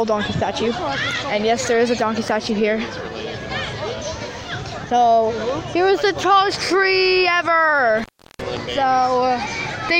donkey statue. And yes, there is a donkey statue here. So here is the tallest tree ever. So. Uh, Thank